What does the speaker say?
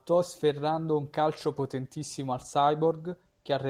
sferrando un calcio potentissimo al cyborg che